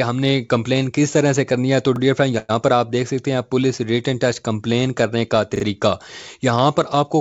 हमने कंप्लेन किस तरह से करनी है तो डियर फ्रेंड यहाँ पर आप देख सकते हैं पुलिस रिटर्न टेस्ट कंप्लेन करने का तरीका यहाँ पर आपको